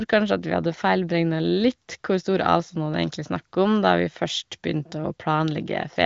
kanskje at vi hadde feilberegna litt hvor store avstander det egentlig er snakk om, da vi først begynte å planlegge